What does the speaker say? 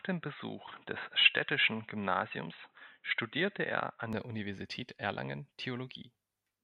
dem Besuch des Städtischen Gymnasiums studierte er an der Universität Erlangen Theologie.